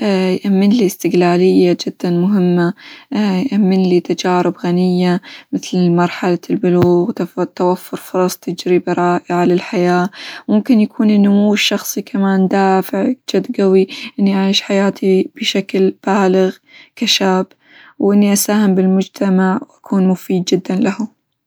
يأمن لي استقلالية جدًا مهمة، يأمن لي تجارب غنية، مثل مرحلة البلوغ -تو- توفر فرص تجربة رائعة للحياة، ممكن يكون النمو الشخصي كمان دافع جد قوي إني أعيش حياتي بشكل بالغ كشاب، وإني أساهم بالمجتمع، وأكون مفيد جدًا له.